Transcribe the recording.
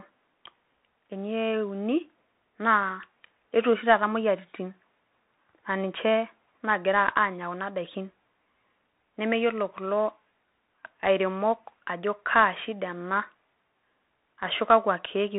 ene uni naa eyetuo oshi taata imoyiaritin aa ninche naagira aanya kuna daiki nemeyiolo kulo airemok ajo kaa shida ena ashu, kakwa kiek